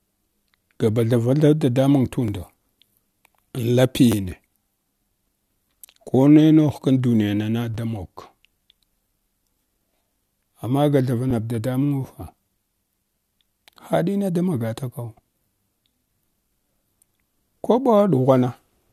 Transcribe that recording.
gabalhavaltha dadamung tundo enlapiyine, kone nohkam duniyanana da mogka amma ga thavanab dadamugufa naɗina da magatakaw. Koɓo ɗughwana,